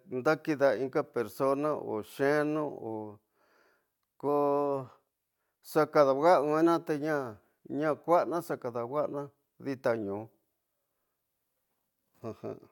ndakida inka persona, o zenu o xo xakada wasa nuuena tena, ña ku'ana xa kada wasana dita ñu.